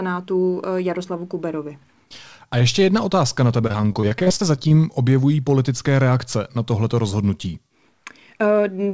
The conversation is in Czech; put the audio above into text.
senátu Jaroslavu Kuberovi. A ještě jedna otázka na tebe, Hanko. Jaké se zatím objevují politické reakce na tohleto rozhodnutí? Eh,